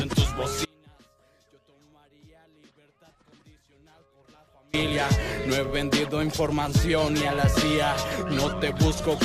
en tus bocinas. familia. No he vendido información ni a la CIA. No te busco,